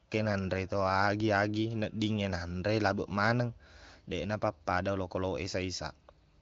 nanre to agi-agi nedding e nanre labeq maneng deqna pappada olokkoloq e saisaq